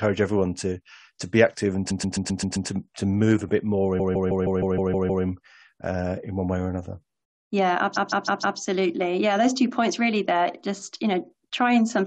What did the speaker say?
encourage everyone to to be active and to to move a bit more in uh, in one way or another yeah absolutely yeah those two points really there just you know trying something